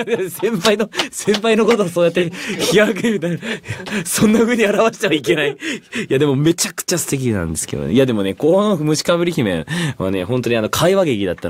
先輩の先輩のことをそうやって焼けみたいなそんな風に表してはいけないいやでもめちゃくちゃ素敵なんですけど、ね、いやでもね「後半の虫かぶり姫」はね本当にあの会話劇だった